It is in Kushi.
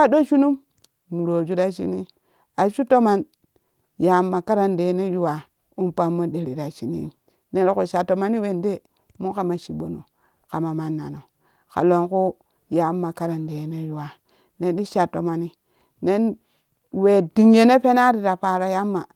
aɗo shunum muroju ta shuni a su tomon yan makaranda yene yuwa in pam mo ɗere ta shunim neriku sha tomoni wende mun kama shiiɓono kama mannano ka lonkuu yan makaranda yene yuwa nenti sha tomoni nen wen ding yene pena tira paro yamma